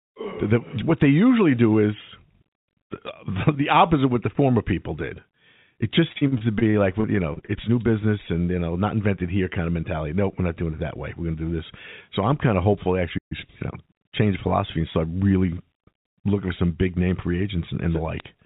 the, the, what they usually do is the, the opposite of what the former people did. It just seems to be like when you know it's new business and you know not invented here kind of mentality. No, we're not doing it that way. We're going to do this. So I'm kind of hopeful they actually you know change philosophy and start really looking for some big name free agents and, and so, the like.